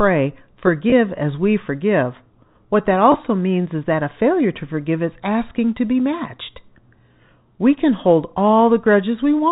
pray, forgive as we forgive, what that also means is that a failure to forgive is asking to be matched. We can hold all the grudges we want